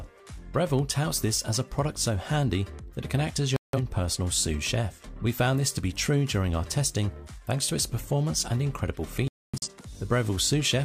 Breville touts this as a product so handy that it can act as your own personal sous chef. We found this to be true during our testing thanks to its performance and incredible features. The Breville sous chef